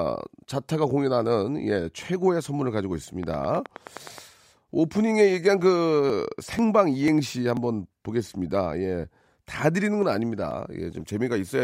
자타가 공연하는 예, 최고의 선물을 가지고 있습니다. 오프닝에 얘기한 그 생방 이행시 한번 보겠습니다. 예. 다 드리는 건 아닙니다. 예, 좀 재미가 있어야